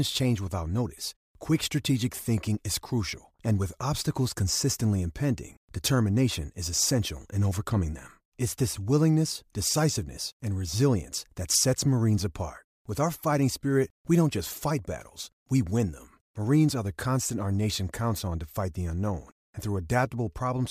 change without notice, quick strategic thinking is crucial. And with obstacles consistently impending, determination is essential in overcoming them. It's this willingness, decisiveness, and resilience that sets Marines apart. With our fighting spirit, we don't just fight battles, we win them. Marines are the constant our nation counts on to fight the unknown. And through adaptable problem